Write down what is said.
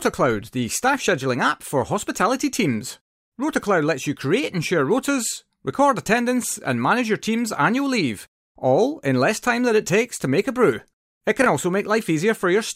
RotaCloud, the staff scheduling app for hospitality teams. RotaCloud lets you create and share rotas, record attendance, and manage your team's annual leave, all in less time than it takes to make a brew. It can also make life easier for your